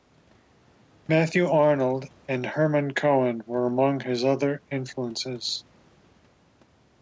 Matthew Arnold and Hermann Cohen were among his other influences.